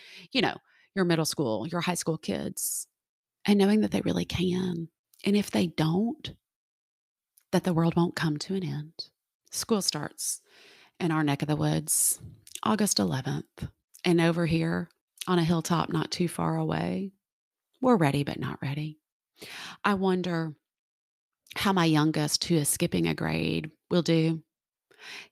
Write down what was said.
you know, your middle school, your high school kids, and knowing that they really can. And if they don't, that the world won't come to an end. School starts in our neck of the woods August 11th. And over here, on a hilltop not too far away. We're ready, but not ready. I wonder how my youngest, who is skipping a grade, will do.